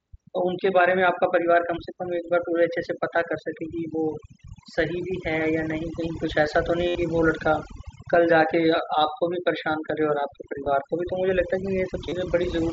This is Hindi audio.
तो उनके बारे में आपका परिवार कम से कम एक बार पूरे अच्छे से पता कर सके कि वो सही भी है या नहीं कहीं कुछ ऐसा तो नहीं कि वो लड़का कल जाके आपको भी परेशान करे और आपके परिवार को भी तो मुझे लगता है कि ये सब चीजें बड़ी जरूरी